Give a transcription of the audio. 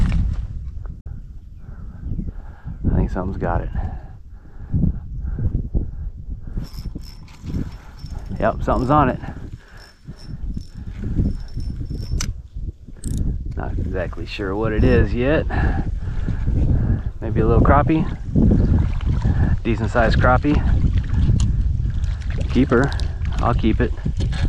I think something's got it. Yep, something's on it. Not exactly sure what it is yet. Maybe a little crappie. Decent sized crappie. Keeper. I'll keep it.